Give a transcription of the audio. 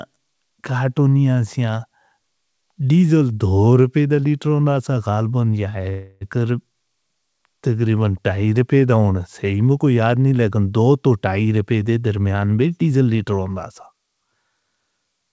کارٹونیاں سے اِتھے ڈیزل دھور پے ڈیلیٹرونا سا گال بن جائیکر۔ تقریباً ٹائر پے دونو سے ہی میرے کو یاد نہیں لگا۔ دو تو ٹائر پے دے درمیانوی ڈیزل لیٹر،